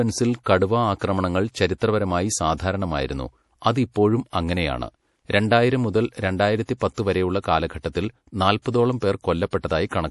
കടുവ ആക്രമണങ്ങൾ ചരിത്രപരമായി സാധാരണമായിരുന്നു. അത് ഇപ്പോഴും അങ്ങനെയാണ്. രണ്ടായിരം മുതൽ രണ്ടായിരത്തി പത്ത് വരെയുള്ള കാലഘട്ടത്തിൽ നാല്പതോളം പേർ കൊല്ലപ്പെട്ടതായി കണക്കുണ്ട്.